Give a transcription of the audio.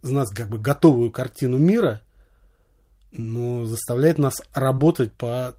из нас как бы готовую картину мира, но заставляет нас работать по